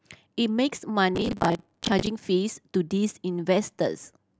it makes money by charging fees to these investors